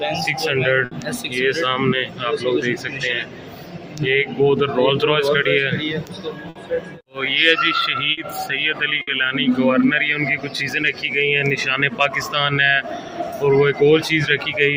बेंस six hundred ये सामने आप लोग देख सकते हैं ये एक वो उधर रोल्स रॉयस खड़ी है तो ये जी शहीद सैयद अली गिलानी गवर्नर ये उनकी कुछ चीज़ें रखी गई हैं निशान पाकिस्तान है और वो एक और चीज़ रखी गई